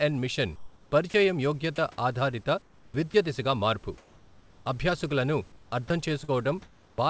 ఎన్ mission పరిచయం యోగ్యత ఆధారిత విద్య దిశగా మార్పు. అభ్యాసకులను అర్థం చేసుకోవడం